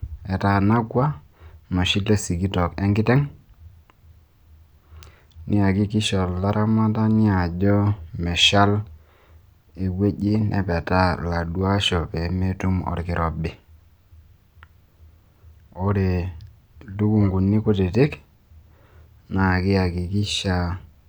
etanakua inoshi le sikitok enkiteng, niakikisha olaramatani, ajo mesal enaduoo wueji nepetaa lasho pee metum olkirobi, ore ilukunkuni kutitik, naa niakikisha